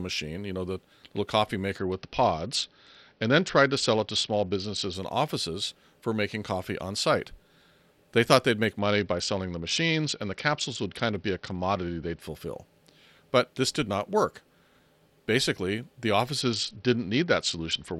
machine, you know, the little coffee maker with the pods, and then tried to sell it to small businesses and offices for making coffee on site. They thought they'd make money by selling the machines, and the capsules would kind of be a commodity they'd fulfill. But this did not work. Basically, the offices didn't need that solution for